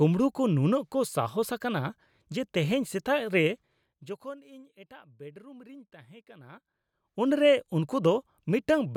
ᱠᱩᱢᱵᱲᱩ ᱠᱚ ᱱᱩᱱᱟᱹᱜ ᱠᱚ ᱥᱟᱦᱚᱥ ᱟᱠᱟᱱᱟ ᱡᱮ ᱛᱮᱦᱮᱧ ᱥᱮᱛᱟᱜ ᱨᱮ ᱡᱚᱠᱷᱚᱱ ᱤᱧ ᱮᱴᱟᱜ ᱵᱮᱰ ᱨᱩᱢᱨᱤᱧ ᱛᱟᱦᱮᱸ ᱠᱟᱱᱟ ᱩᱱᱨᱮ ᱩᱱᱠᱩ ᱫᱚ ᱢᱤᱫᱴᱟᱝ